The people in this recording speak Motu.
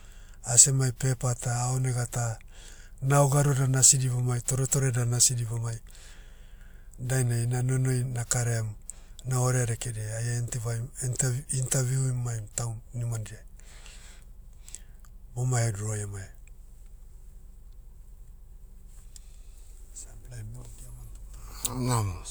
asemai pepa ta aonega ta, nao gado dan asi dibamai toretore dan asi dibamai. Dainai ina nonoi nakaraiam, na orea dekediai aie entivaim- enta- interview'imaim tau nimandiai, boma heduru ai emai.